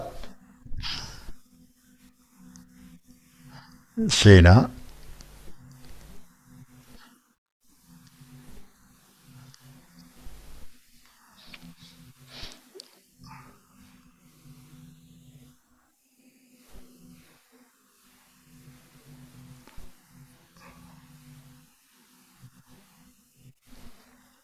Sí, ¿no?